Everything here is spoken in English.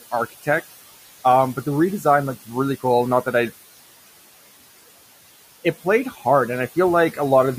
architect. Um, but the redesign looked really cool. Not that I really knew much about it before, but it played hard. And I feel like a lot of